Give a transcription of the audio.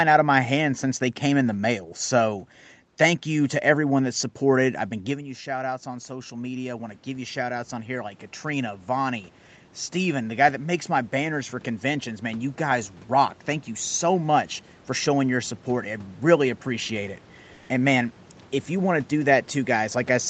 out of my hands since they came in the mail. So, thank you to everyone that supported. I've been giving you shout outs on social media. I want to give you shout outs on here like Katrina, Vonnie, Steven, the guy that makes my banners for conventions, man, you guys rock. Thank you so much for showing your support. I really appreciate it. And man, if you want to do that too, guys, like I